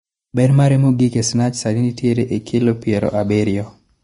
Ber mare mogik ee Snatch sani nitiere e kilo piero abiriyo.